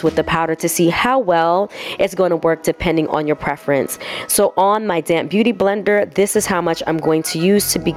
with the powder to see how well it's going to work depending on your preference so on my damp beauty blender this is how much i'm going to use to